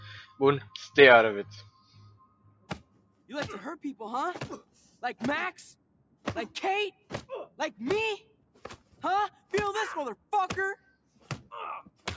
Bun, stay out of it. You like to hurt people, huh? Like Max? Like Kate? Like me? Huh? Feel this, motherfucker?